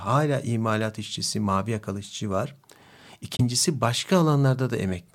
Hala imalat işçisi, mavi yakalı işçi var. İkincisi başka alanlarda da emek